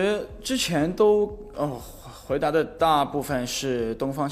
之前都哦回答的大部分是东方